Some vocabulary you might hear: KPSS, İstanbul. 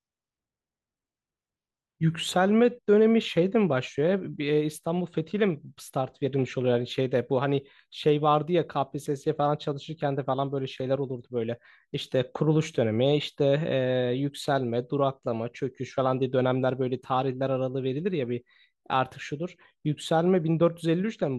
Yükselme dönemi şeyden başlıyor. ya, bir, e, İstanbul fethiyle mi start verilmiş oluyor? Yani şeyde bu hani şey vardı ya KPSS'ye falan çalışırken de falan böyle şeyler olurdu böyle. İşte kuruluş dönemi, işte e, yükselme, duraklama, çöküş falan diye dönemler böyle tarihler aralığı verilir ya bir artık şudur. Yükselme 1453'te mi